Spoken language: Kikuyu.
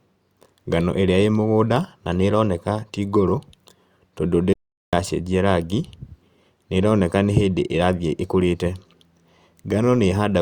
ngano ĩrĩa ĩ mũgũnda na nĩ ĩroneka ti ngũrũ tondũ ndĩrĩ ĩracenjia rangi, nĩ ĩroneka nĩ hĩndĩ ĩrathiĩ ĩkũrĩte. Ngano nĩ ihandagwo